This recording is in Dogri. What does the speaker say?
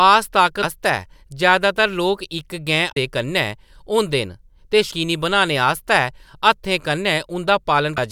पास ताकत आस्तै जैदातर लोक इक गैंऽ दे कन्नै होंदे न ते यकीनी बनाने आस्तै हत्थें कन्नै उंʼदा पालन